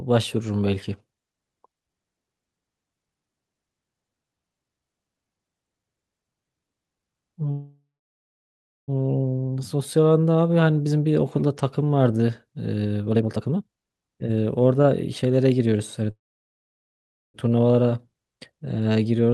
başvururum belki. Hmm, sosyal alanda abi hani bizim bir okulda takım vardı. e, voleybol takımı. E, orada şeylere giriyoruz. Hani turnuvalara Ee, giriyoruz